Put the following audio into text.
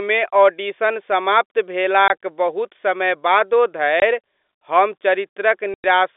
audition समाप्त भेलाक बहुत समय बादो धरि हम चरित्रक निराशामे